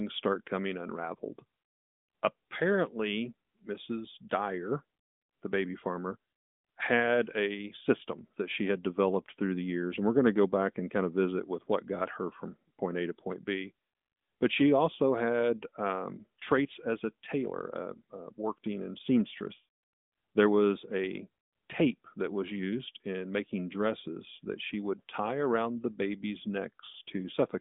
start coming unraveled apparently Mrs. Dyer, the baby farmer, had a system that she had developed through the years. And we're going to go back and kind of visit with what got her from point A to point B. But she also had um, traits as a tailor, uh, uh, working and seamstress. There was a tape that was used in making dresses that she would tie around the babies' necks to suffocate